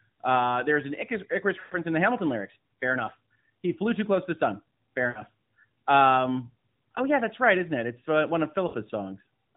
Uh, there's an Icarus, Icarus reference in the Hamilton lyrics. Fair enough. He flew too close to the sun. Fair enough. Um, oh yeah, that's right, isn't it? It's uh, one of Phillipa's songs.